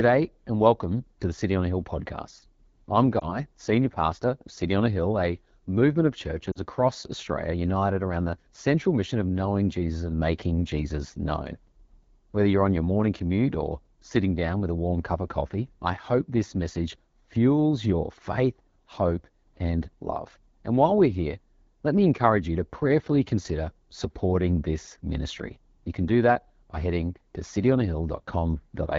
G'day and welcome to the City on a Hill podcast. I'm Guy, Senior Pastor of City on a Hill, a movement of churches across Australia united around the central mission of knowing Jesus and making Jesus known. Whether you're on your morning commute or sitting down with a warm cup of coffee, I hope this message fuels your faith, hope, and love. And while we're here, let me encourage you to prayerfully consider supporting this ministry. You can do that by heading to cityonahill.com.au